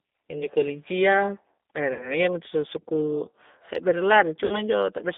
injo' kelincia, bededede iya' mi se'sukku' ber' bere' lari cuma injo' ta' biasa